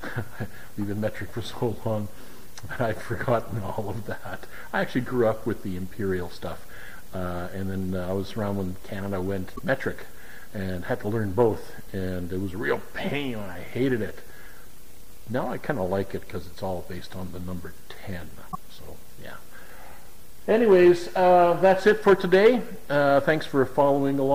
We've been metric for so long that I've forgotten all of that. I actually grew up with the imperial stuff, uh, and then uh, I was around when Canada went metric and had to learn both. And it was a real pain, and I hated it. Now I kind of like it because it's all based on the number 10. So, yeah. Anyways, uh, that's it for today. Uh, thanks for following